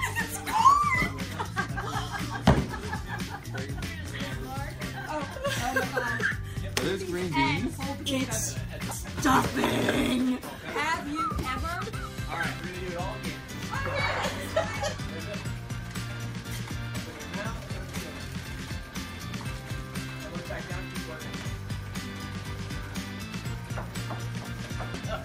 Oh, my god. green beans? It's god. stuffing. Have you